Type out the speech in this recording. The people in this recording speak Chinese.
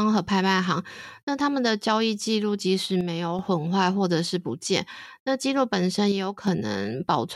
和拍卖行，那他们的交易记录即使没有损坏或者是不见，那记录本身也有可能保